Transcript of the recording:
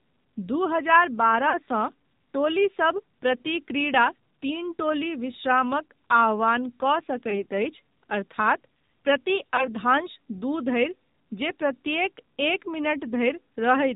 दू हजार बारहसँ, टोलीसभ प्रति क्रीड़ा तीन टोली विश्रामक आह्वान कऽ सकैत अछि अर्थात प्रति अर्द्धांश दू धरि, जे प्रत्येक एक मिनट धरि रहैत